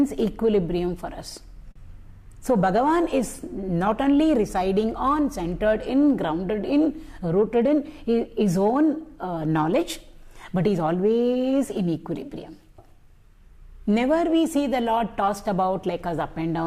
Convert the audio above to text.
equilibrium for us. So Bhagavan is not only residing on, centered in, grounded in, rooted in his own uh, knowledge, but he is always in equilibrium. Never we see the Lord tossed about like us up and down,